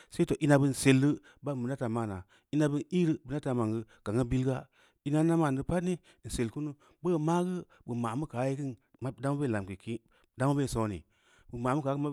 seto ina bun seldu’u ndata mana ina an iru’u ndata mangu’u kan gu’u bilga’a ina nfa mangu pa’at nni seli kuu mbeh magu bu mmamu kakin da mebelanku kin da mebe soni’i mamu kakin